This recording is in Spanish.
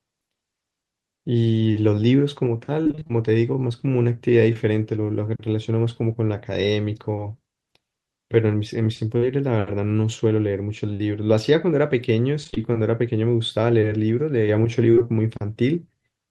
Y los libros como tal, como te digo, más como una actividad diferente, lo, lo relaciono más como con lo académico, Pero en mis, en mis tiempos libres, la verdad, no suelo leer muchos libros. Lo hacía cuando era pequeño, sí, cuando era pequeño me gustaba leer libros, leía mucho libro como infantil,